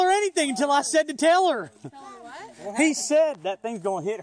her anything until I said to tell her. He said that thing's going to hit